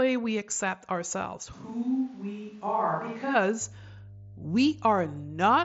we accept ourselves, who we are, because we are not